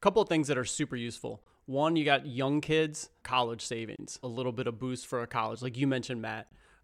couple of things that are super useful. One, you got young kids, college savings, a little bit of boost for a college, like you mentioned, Matt.